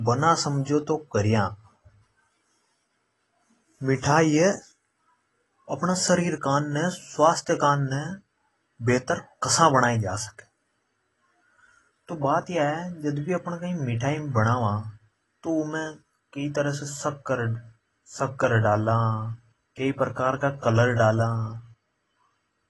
बना स्वाद से समझोतो कर्या मिठाई ये अपणा शरीर कान ने स्वास्थ्य कान ने बेतर कैसा बनाई जा सके। तो बात या है जद अपण मिठाई बनावे तो उमे अपण शक्कर डाला कई तरीका का कलर डाला